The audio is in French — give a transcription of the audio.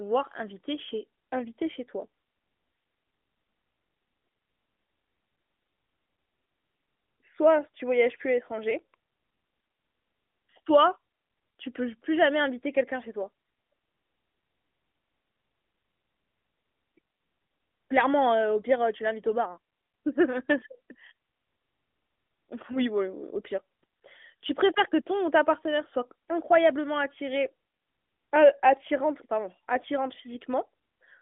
pouvoir inviter chez, inviter chez toi. Soit tu voyages plus à l'étranger, soit tu peux plus jamais inviter quelqu'un chez toi. Clairement, euh, au pire, euh, tu l'invites au bar. hein. Oui, oui, oui, au pire. Tu préfères que ton ou ta partenaire soit incroyablement attiré euh, attirante, pardon, attirante physiquement,